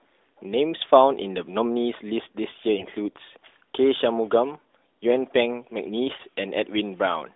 names found in the nominees' list this year includes K Shanmugam Yuen Peng McNeice and Edwin Brown